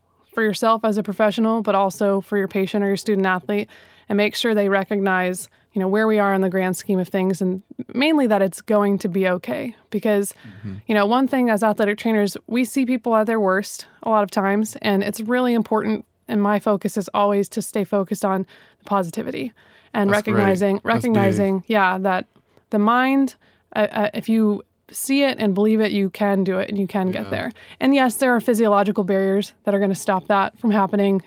for yourself as a professional, but also for your patient or your student athlete, and make sure they recognize you know where we are in the grand scheme of things and mainly that it's going to be okay because mm-hmm. you know one thing as athletic trainers we see people at their worst a lot of times and it's really important and my focus is always to stay focused on positivity and That's recognizing great. recognizing yeah that the mind uh, uh, if you see it and believe it you can do it and you can yeah. get there and yes there are physiological barriers that are going to stop that from happening